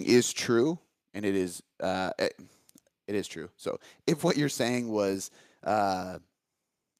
is true and it is uh, it, it is true so if what you're saying was uh,